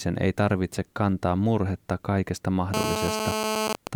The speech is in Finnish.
ei tarvitse kantaa murhetta kaikesta mahdollisesta.